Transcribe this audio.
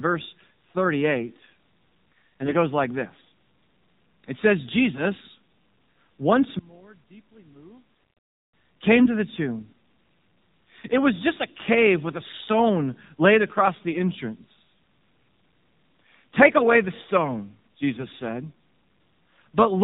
verse 38. And it goes like this. It says Jesus, once more deeply moved, came to the tomb. It was just a cave with a stone laid across the entrance. Take away the stone, Jesus said. But